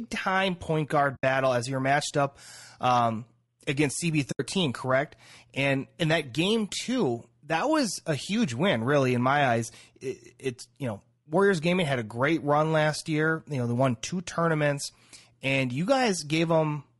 time point guard battle as you're matched up um, against CB13, correct? And in that game two, that was a huge win, really, in my eyes. It, it's, you know, Warriors Gaming had a great run last year. You know, they won two tournaments, and you guys gave them